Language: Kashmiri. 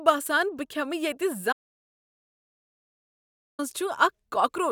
باسان بہٕ كھیمہٕ ییتہِ منٛز چھُ اكھ کاکروچ۔